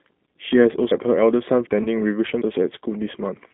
she has also kept her elder son attending revision classes at school this month